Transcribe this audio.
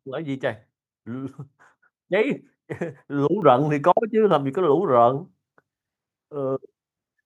là gì trời? L- Đấy, lũ rợn thì có chứ làm gì có lũ rợn. Ờ,